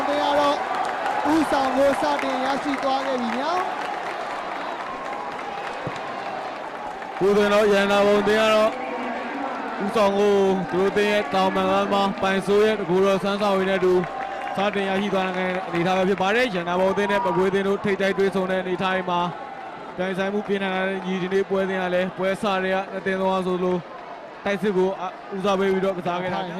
တင်ရတော့ဦးဆောင်ကိုစတင်ရရှိသွားခဲ့ပြီများကိုယ်တွင်တော့ရန်နာဘုံတင်ကတော့ဦးဆောင်ကိုသူတို့တင်ရဲ့တောင်မန်ကမှပိုင်ဆိုးရဲ့တကူတော်ဆန်းဆောင်ရင်းနဲ့တူစတင်ရရှိသွားတဲ့အနေအထားပဲဖြစ်ပါတယ်ရန်နာဘုံတင်နဲ့ပကွေးတင်တို့ထိတိုက်တွေ့ဆုံတဲ့အနေအထားမှာတိုင်ဆိုင်မှုပြင်းထန်တဲ့ညီဒီနေ့ပွဲစဉ်ကလည်းပွဲစားတွေကတင်သွားဆိုလို့တိုက်စစ်ကိုဦးစားပေးပြီးတော့ကစားခဲ့တာည